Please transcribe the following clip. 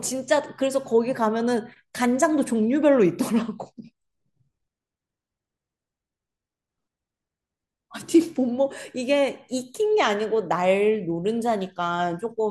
진짜 그래서 거기 가면은 간장도 종류별로 있더라고. 아니 뭐뭐 이게 익힌 게 아니고 날 노른자니까 조금